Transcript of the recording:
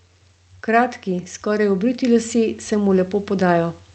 Kratki, skoraj obriti lasje se mu lepo podajo.